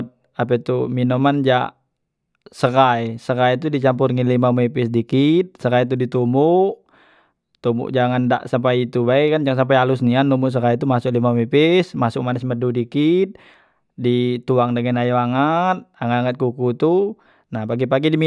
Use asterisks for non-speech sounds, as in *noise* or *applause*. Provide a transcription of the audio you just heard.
apetu minuman jak seghai, seghai tu di campor ngan limau *unintelligible* nipis dikit, serai tu di tombok, tombok jangan dak sampai itu bae kan jangan sampai alus nian tombok seghai tu masok limau nipis masok manis madu dikit di tuang dengan ayo angat, angat- angat kuku tu nah pagi- pagi di